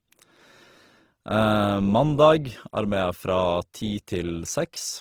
Mandag arbeida jeg fra ti til seks.